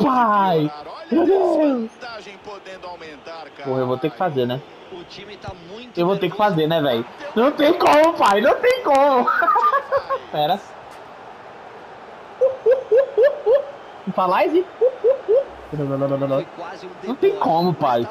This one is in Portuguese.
pai! Então Meu Porra, eu vou ter que fazer, né? Tá eu vou ter que fazer, né, velho? Não tem como, pai! Não tem como! Pera. Falar não, não, não, não, não. não tem como, tá pai.